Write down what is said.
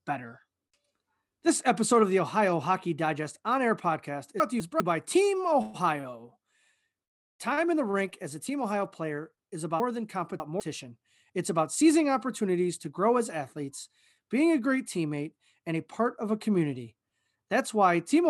better. This episode of the Ohio Hockey Digest On Air podcast is brought to you by Team Ohio. Time in the rink as a Team Ohio player is about more than competition. It's about seizing opportunities to grow as athletes, being a great teammate, and a part of a community. That's why Team